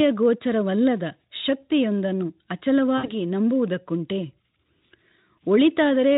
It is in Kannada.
ಗೋಚರವಲ್ಲದ ಶಕ್ತಿಯೊಂದನ್ನು ಅಚಲವಾಗಿ ನಂಬುವುದಕ್ಕುಂಟೆ ಒಳಿತಾದರೆ